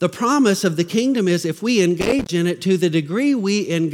The promise of the kingdom is if we engage in it to the degree we engage